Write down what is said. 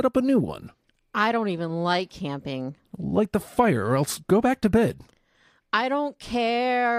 up a new one. I don't even like camping. Light the fire or else go back to bed. I don't care.